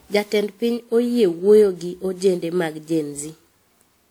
Jatend piny oyie wuyo gi ojende mag Gen z